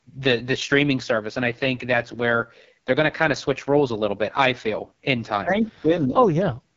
the the streaming service. And I think that's where they're going to kind of switch roles a little bit. I feel in time. Oh yeah.